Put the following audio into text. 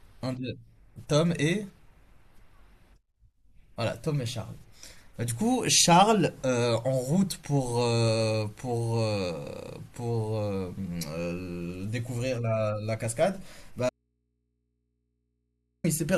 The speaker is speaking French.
Un de- Tom et... Voilà, Tom et Charles. Bah, du coup, Charles, euh, en route pour, euh, pour, euh, pour euh, euh, découvrir la, la cascade, bah, il s'est